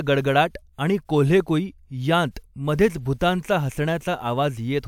गडगडाट आणि कोल्हेकुई यांत मधेच भुतांचा हंसण्याचा आवाज येत